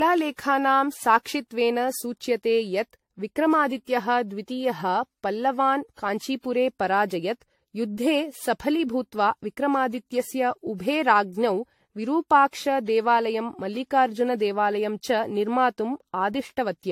शिलालेखानां साक्षित्वेन सूच्यते यत् विक्रमादित्यः द्वितीयः पल्लवान् काञ्चीपुरे पराजयत, युद्धे सफलीभूत्वा विक्रमादित्यस्य उभे राज्ञौ, विरूपाक्ष देवालयं मल्लिकार्जुन देवालयं च निर्मातुम् आदिष्टवत्यौ।